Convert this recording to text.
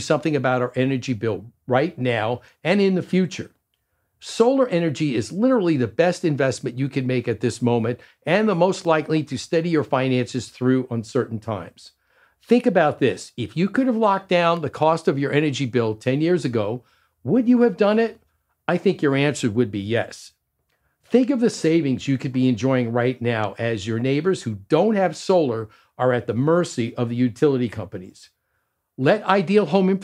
something about our energy bill right now and in the future. Solar energy is literally the best investment you can make at this moment and the most likely to steady your finances through uncertain times. Think about this. If you could have locked down the cost of your energy bill 10 years ago, would you have done it? I think your answer would be yes. Think of the savings you could be enjoying right now as your neighbors who don't have solar are at the mercy of the utility companies. Let Ideal Home